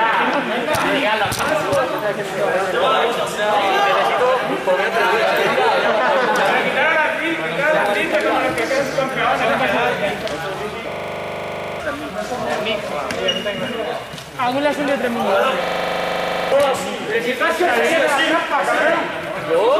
Hago la de tres ¿Yo?